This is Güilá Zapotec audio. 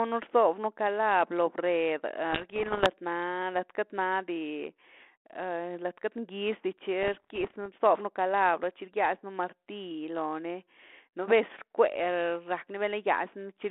rsob nú calav lo bred, rgilnú lat na, lat queity na di, lat queity ngiz dy, tchi rckitznu, rsob nú calav rh’tchi rgyas nú martill lo ni, nú vez rcwe rack ni val’na rguiaznu, tchi